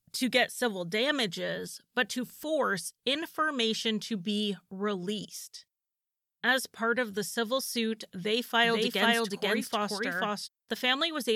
to get civil damages, but to force information to be released. As part of the civil suit they filed against Corey Foster, the family was